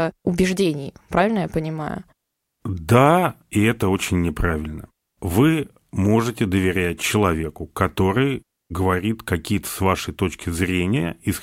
убеждении, правильно я понимаю? Да, и это очень неправильно. Вы можете доверять человеку, который говорит какие-то с вашей точки зрения,